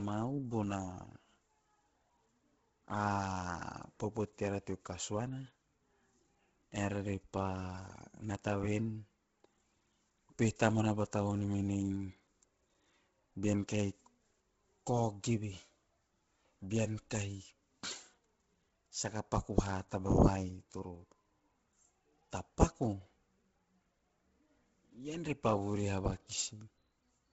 mau bona popo teara teo kasuana eara re pa nata ven, upehe tamuana bata vonom en bean kahi kao geve, bean kahi, saka paku ha taba vai, tapaku ean re pa vuriha vakis,